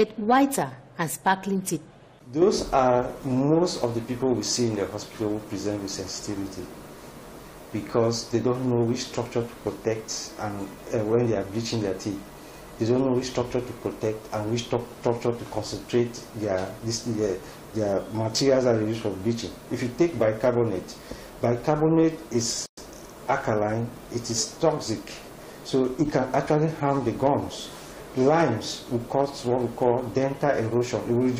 get whiter and sparkling teeth. Those are most of the people we see in the hospital who present with sensitivity because they don't know which structure to protect and uh, when they are bleaching their teeth. They don't know which structure to protect and which structure to concentrate their, this, their, their materials that they use for bleaching. If you take bicarbonate, bicarbonate is alkaline, it is toxic, so it can actually harm the gums. Limes will cause what we call dental erosion. It will reduce